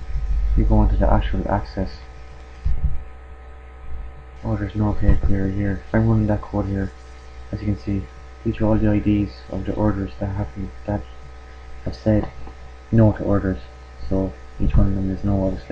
you go into the actual access oh there's no clear here if I'm running that code here as you can see these are all the IDs of the orders that been that have said no to orders so each one of them is null obviously